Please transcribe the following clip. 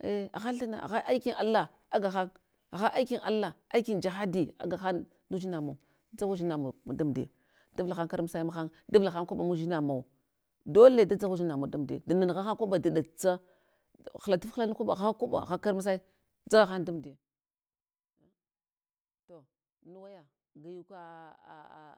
a agha thuna agha aiki allah agahan agha aikin allah, acikin jahadi aga han ndudzina maw, dzagha udzina mawa damdiya, davulhan karmasai mahan daval han kwaɓa mudzinamawa dole da dzagha udzina mawa damdiya, don nunu ghahan kwaɓa duɗtsa dv hlataf hlal kwaɓa agha kwaɓa, agha karmasaya dzagha han damdiya, an to nuwaya, gwayuka aa